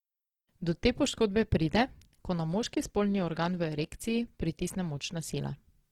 Do te poškodbe pride, ko na moški spolni organ v erekciji pritisne močna sila.